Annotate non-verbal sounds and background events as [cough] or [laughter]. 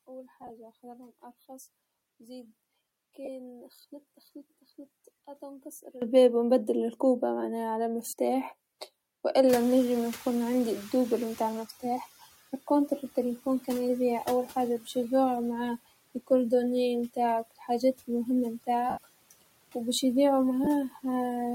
بمركز، مو مصحصح لحاله كيف تظيع مفاتيحي أظيع الجوال تبعي ،لا هذا ولا هذا طبعا [hesitation] إيش خلينا نحكي انه أضعف الإيمان، يوم مظيع شي اعتقد ان المفاتيح سهل بسيط ان احنا نرجعها، لكن الجوال والمعلومات